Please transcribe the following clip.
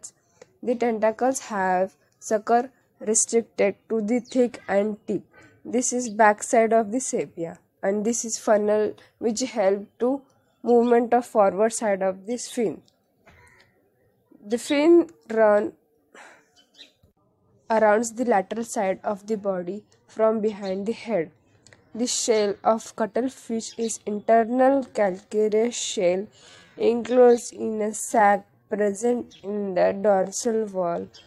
The tentacles have sucker restricted to the thick and tip. This is backside of the sepia and this is funnel which help to movement of forward side of this fin. The fin run around the lateral side of the body from behind the head. The shell of cuttlefish is internal calcareous shell enclosed in a sac present in the dorsal wall